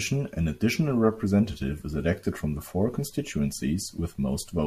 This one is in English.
addition an additional representative is elected from the four constituencies with most